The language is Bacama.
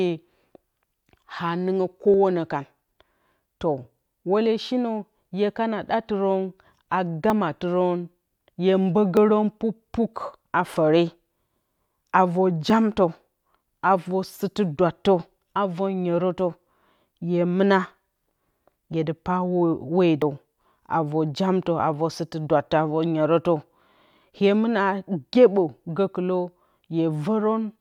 hqnɨngǝ kowonǝ kan to wule shinǝ hye kana ɗatɨrǝn a gamatɨrǝn a mbǝgǝrǝn pukpuk a fǝrǝ a vǝr jamtǝ a vǝr sɨtɨ dwattǝ a vǝr nyerotǝ hye mɨna adɨ pa whodǝw a vǝr jamtǝ ka sɨtɨ dwattǝ a vǝr nyerǝtǝ, hye mɨna gyeɓǝ hye ɓa vǝrǝn